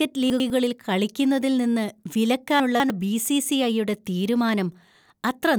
ലീഗുകളിൽ കളിക്കുന്നതിൽ നിന്ന് വിലക്കാനുള്ള ബി. സി. സി. ഐ.യുടെ തീരുമാനം അത്ര